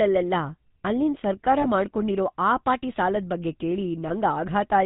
ಅಲ್ಲಿನ್ ಸರ್ಕಾರ ಮಾಡ್ಕೊಂಡಿರೋ ಆ ಪಾಟಿ ಸಾಲದ್ ಬಗ್ಗೆ ಕೇಳಿ ನಂಗ್ ಆಘಾತ